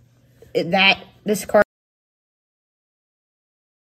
it, that, this card